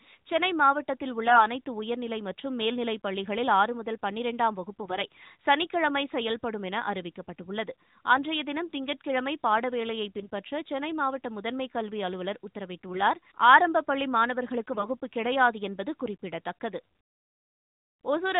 சென்னை மாவட்டத்தில் உள்ள அனைத்து உயர்நிலை மற்றும் மேல்நிலை பள்ளிகளில் ஆறு முதல் பன்னிரெண்டாம் வகுப்பு வரை சனிக்கிழமை செயல்படும் என அறிவிக்கப்பட்டுள்ளது அன்றைய தினம் திங்கட்கிழமை பாடவேளையை பின்பற்ற சென்னை மாவட்ட முதன்மை கல்வி அலுவலர் உத்தரவிட்டுள்ளார் ஆரம்ப பள்ளி மாணவர்களுக்கு வகுப்பு கிடையாது என்பது குறிப்பிடத்தக்கது ஒசூர்